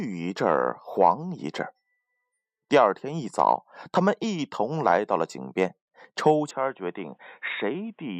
绿一阵儿黄一阵儿。第二天一早，他们一同来到了井边，抽签决定谁第